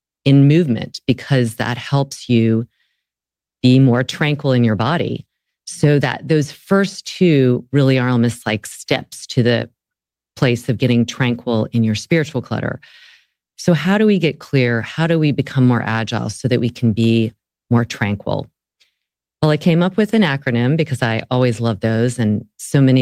in movement because that helps you be more tranquil in your body so that those first two really are almost like steps to the place of getting tranquil in your spiritual clutter so how do we get clear how do we become more agile so that we can be more tranquil well i came up with an acronym because i always love those and so many